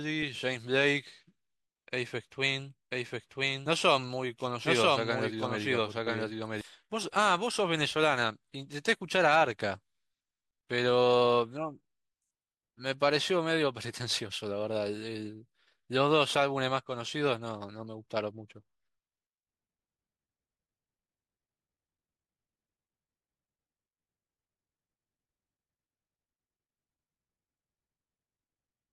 James Blake, Aphex Twin. No son muy conocidos acá en Latinoamérica porque Vos, ah, vos sos venezolana. Intenté escuchar a Arca, pero no, me pareció medio pretencioso, la verdad. El- el- los dos álbumes más conocidos no, no me gustaron mucho.